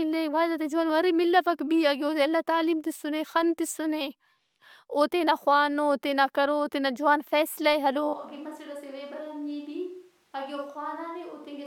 ملک۔ بھازات ئے جوانو ارہِ ملکپک بھی اگہ اودے اللہ تعلیم تسنے، خن تسنے۔ او تینا خوانو، تیان کرو، تینا جوان فیصلہ ئے ہلو۔ اگہ مسڑ ئس اے وے برامی ئے بھی اگہ او خوانانے او تینکہ